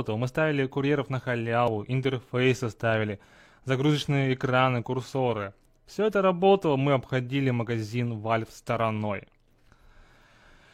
мы ставили курьеров на халяву, интерфейсы ставили, загрузочные экраны, курсоры. Все это работало, мы обходили магазин Valve стороной.